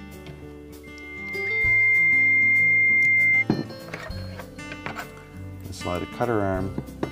And slide a cutter arm